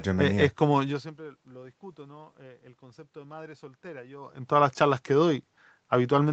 hegemonía. Eh, es como yo siempre lo discuto, ¿no? el concepto de madre soltera. Yo en todas las charlas que doy habitualmente